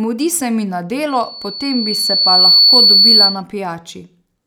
Mudi se mi na delo, potem bi se pa lahko dobila na pijači.